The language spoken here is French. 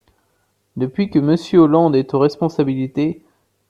Depuis que Monsieur Hollande est aux responsabilités,